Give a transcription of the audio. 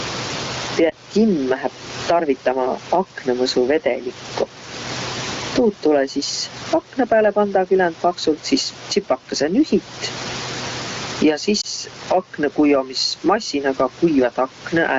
piät kimmähe tarvitama aknõmõsuvedelikku. Tuud tulõ sis aknõ pääle pandaq küländ paksult, sis tsipakõsõ nühit. Ja sis aknõkuiomismassinaga kuivat aknõq